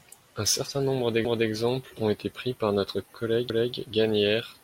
Un certain nombre d’exemples ont été pris par notre collègue Gagnaire